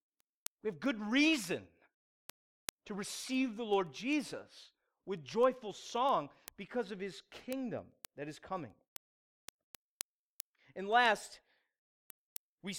We have good reason to receive the Lord Jesus with joyful song because of his kingdom that is coming. And last, we